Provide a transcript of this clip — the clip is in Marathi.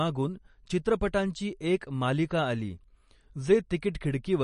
चित्रपटांची एक मालिका आली, जे तिकीट खिडकीवर